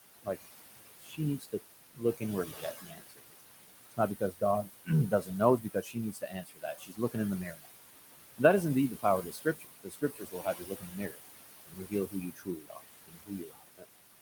Like, she needs to look inwardly at the answer here. It's not because God doesn't know, it's because she needs to answer that. She's looking in the mirror now. And that is indeed the power of the scriptures. The scriptures will have you look in the mirror and reveal who you truly are and who your, uh,